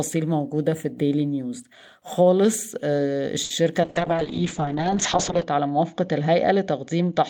موجودة في الديلي نيوز خالص آه، الشركة التابعة لإي فاينانس حصلت على موافقة الهيئة لتقديم